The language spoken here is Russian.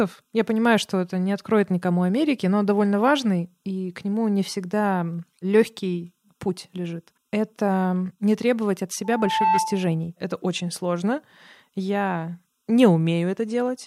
я понимаю, что это не откроет никому Америки, но довольно важный, и к нему не всегда легкий путь лежит. Это не требовать от себя больших достижений. Это очень сложно. Я не умею это делать.